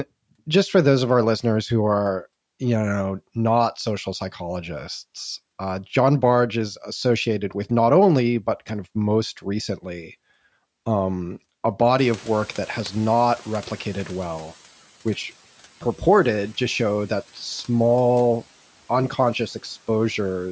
just for those of our listeners who are you know, not social psychologists. Uh, John Bargh is associated with not only, but kind of most recently, um, a body of work that has not replicated well, which purported to show that small unconscious exposures